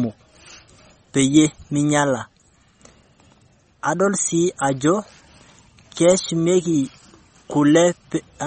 peyie minyiala, adol sii ajo keshumieki kule pee